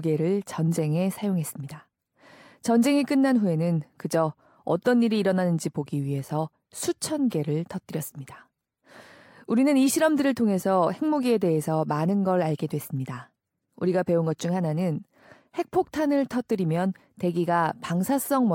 개를 전쟁에 사용했습니다. 전쟁이 끝난 후에는 그저 어떤 일이 일어나는지 보기 위해서 수천 개를 터뜨렸습니다. 우리는 이 실험들을 통해서 핵무기에 대해서 많은 걸 알게 됐습니다. 우리가 배운 것 중 하나는 핵폭탄을 터뜨리면 대기가 방사성